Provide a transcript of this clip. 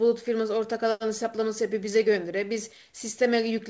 Bulut firması ortak alanı hesaplaması yapıyor, bize gönderiyor. Biz sisteme yükleyip